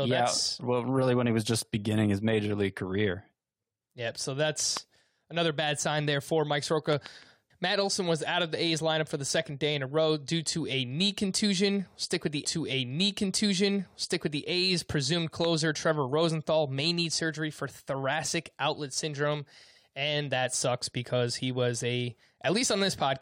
yeah, that's well, really when he was just beginning his major league career. Yep. Yeah, so that's another bad sign there for Mike Soroka. Matt Olson was out of the A's lineup for the second day in a row due to a knee contusion. Stick with the A's. Presumed closer Trevor Rosenthal may need surgery for thoracic outlet syndrome. And that sucks because he was a, at least on this podcast,